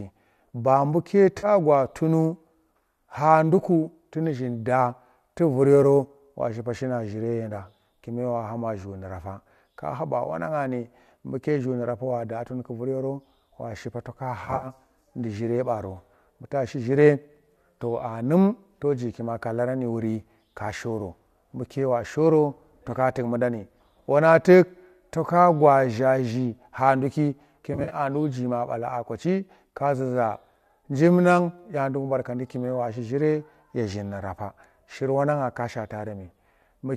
ba buke ta gwatunu kha nduku tu nushin da tu vur yoro wa shipa tu shi cire nyeende kume wa khama shinki ka kha ba wannangni buke nu rafa wada tun tu vur yoro wa shipa tuka kha nu zhire baro buta shi zhire to a num to jiki ma shirani ka shoro kupe kope buwa shoro toka tuk mu dangni, kume wannang tuk toka gwa zhaaji kha nduki kume a ji ma bala a kuci ka zuza jimna kya nduk barkandi kume wa zu zhire ye zhin nu rafa shir wa nangan ka shwataremi mbu